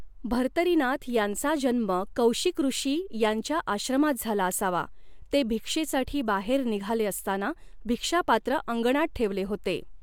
भर्तरीनाथ यांचा जन्म कौशिकऋषी यांच्या आश्रमात झाला असावा ते भिक्षेसाठी बाहेर निघाले असताना भिक्षापात्र अंगणात ठेवले होते.